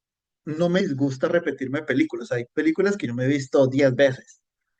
no me disgusta repetirme películas. Hay películas que yo me he visto 10 veces.